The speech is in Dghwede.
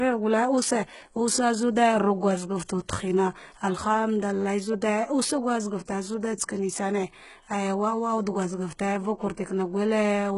mar use gule use zude ruk guskefte wuda ina alhamdulillah zude ouje guskefte zude sakane sane aya wawar wude guskefte vage kartena tsa wude